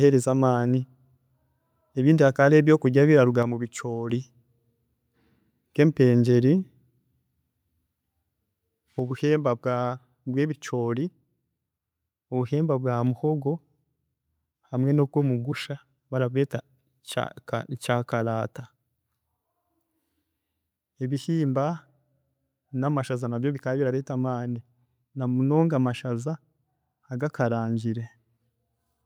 biraheereza amaani, ebindi hakaba harimu ebyokurya biraruga mubicoori nk'empengyere, obuhemba bwa bwebicoori, obuhemba bwa muhogo hamwe nobwomugusha barabweeta kyaaka kyaankaraata, ebihimba n'amashaza nabyo bikaba birareeta amaani namunonga amashaza agakaraangire.